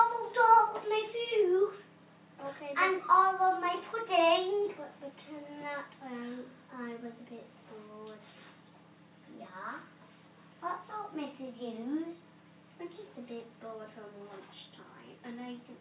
Mrs. Hughes. I'm just a bit bored from lunchtime. I know you didn't